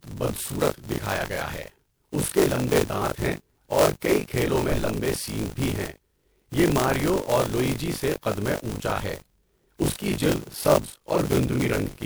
بدصورت دکھایا گیا ہے۔ اس کے لمبے دانت ہیں اور کئی کھیلوں میں لمبے سینگ بھی ہیں۔ یہ ماریو اور لویجی سے قد میں اونچا ہے۔ اس کی جلد سبز اور گندمی رنگ کی